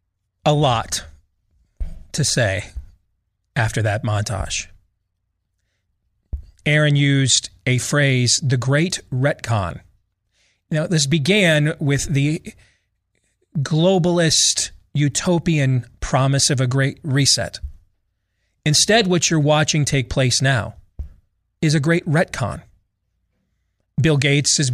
a lot to say after that montage. Aaron used a phrase, the great retcon. Now, this began with the globalist utopian promise of a great reset. Instead, what you're watching take place now is a great retcon. Bill Gates is